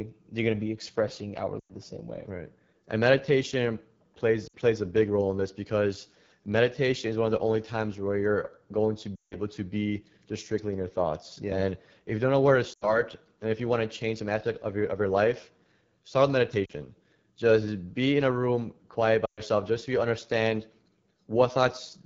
you're going to be expressing outwardly the same way. Right. And meditation plays plays a big role in this because meditation is one of the only times where you're going to be able to be just strictly in your thoughts. Yeah. And if you don't know where to start, and if you want to change some aspect of your of your life, start with meditation. Just be in a room, quiet by yourself, just so you understand what thoughts do